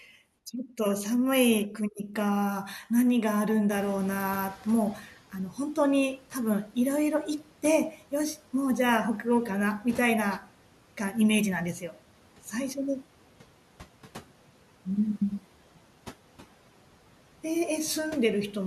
ちょっと寒い国か、何があるんだろうな、もう、あの、本当に多分、いろいろ行って、よし、もうじゃあ北欧かな、みたいな、か、イメージなんですよ。最初に、うんええ、住んでる人